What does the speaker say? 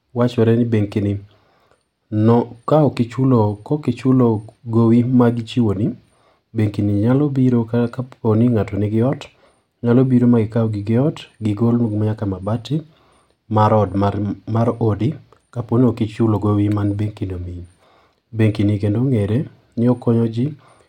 wachore ni benki ni no, kaok kaok ichulo gowi ma gi chiwoni, benki ni nyalo biro ka ka poni ng'ato nigi oot, nyalo biro ma gi kaw gige oot gigol nyaka mabati mar ood mar oodi kaponi oki chulo gowi mane benki ni omiyi. Benki ni kendo ong'ere ni okonyo jii.